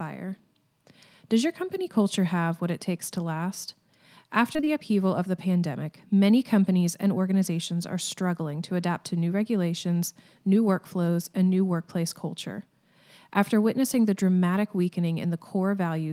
Aspire. Does your company culture have what it takes to last? After the upheaval of the pandemic, many companies and organizations are struggling to adapt to new regulations, new workflows, and new workplace culture. After witnessing the dramatic weakening in the core values